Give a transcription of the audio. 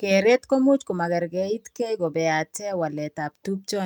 Keret ko much ko magergeit gee kobeate waletab tupchondit